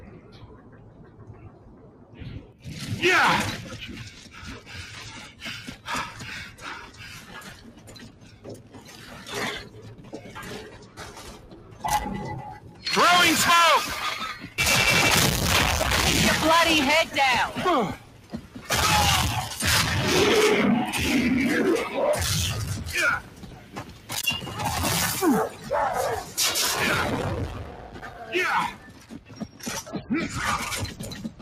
Throwing smoke! Keep your bloody head down! yeah.